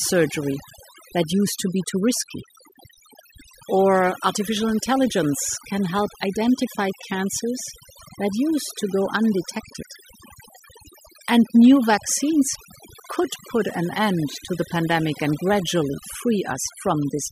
surgery that used to be too risky. Or artificial intelligence can help identify cancers that used to go undetected. And new vaccines could put an end to the pandemic and gradually free us from this